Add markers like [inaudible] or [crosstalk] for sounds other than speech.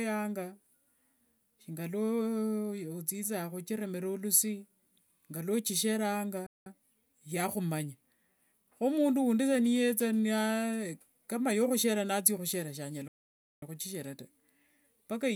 ochivoyanga, shingalua othithanga khuchiremera lusi, ngalwa ochisheranga yahumanya, kho mundu undi niyetha saa [unintelligible] kama yokhushera nathia khushera sanyala khuchishera taa, mpaka